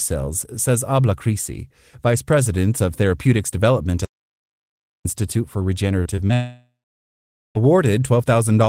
cells, says Abla Creasey, Vice President of Therapeutics Development Institute for Regenerative awarded $12,000